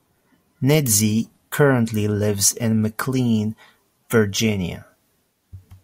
Nedzi currently lives in McLean, Virginia.